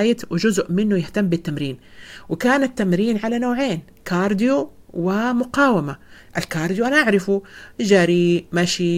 وجزء منه يهتم بالتمرين وكان التمرين على نوعين كارديو ومقاومه الكارديو انا اعرفه جري مشي